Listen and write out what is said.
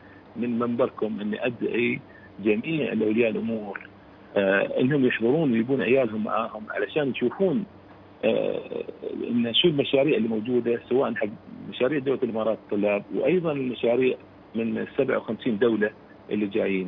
من منبركم اني ادعي جميع الاولياء الامور آه، انهم يحضرون ويبون عيالهم معاهم علشان يشوفون آه، ان شو المشاريع اللي موجوده سواء حق مشاريع دوله الامارات الطلاب وايضا المشاريع من 57 دوله اللي جايين